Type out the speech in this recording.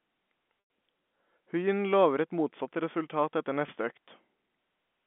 Huynh lover et motsatt resultat etter neste økt.